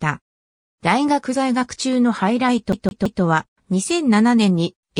た。大学在学中のハイライトは、2007年に